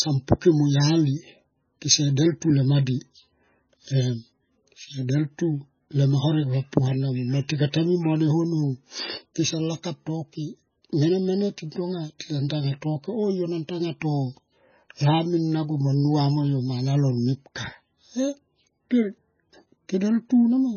song poke au yali. Kese deltu lema di, se deltu lema horek va puanama mo tika ta mui mo ne ho son lakap toke mene mene tin tonga tison tanga to ke. Oh yo na tanga to lami na go mo nua mo yo mana lon mepka. Ke deltu nama